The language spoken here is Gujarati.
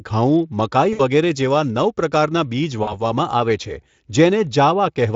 ઘઉં, મકાઈ વગેરે જેવા નવ પ્રકારના બીજ વાવવામાં આવે છે જેને જાવા કહેવાય